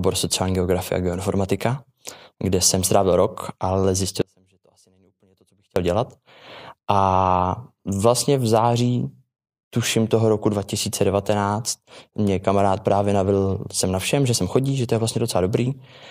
obor sociální geografie a geoinformatika, kde jsem strávil rok, ale zjistil chtěl dělat. A vlastně v září, tuším toho roku 2019, mě kamarád právě navil jsem na všem, že jsem chodí, že to je vlastně docela dobrý.